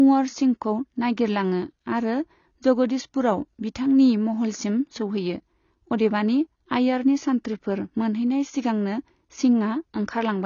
कुंवर सिंहखौ नागिरलाङो आरो जगदीसपुरआव बिथांनि महलसिम सौहैयो, अदेबानि आइयारनि सान्थ्रिफोर मोनहैनाय सिगांनो सिंहआ ओंखारलांबायमोन।